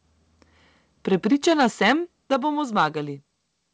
Prepričana sem, da bomo zmagali.